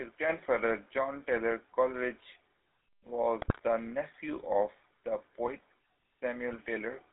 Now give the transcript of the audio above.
His grandfather, John Taylor Coleridge, was the nephew of the poet Samuel Taylor